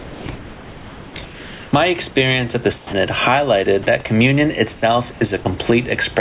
Pezzi. My experience at the Synod highlighted that communion itself is a complete